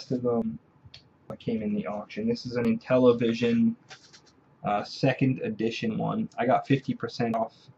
of them uh, came in the auction. This is an Intellivision uh, second edition one. I got 50% off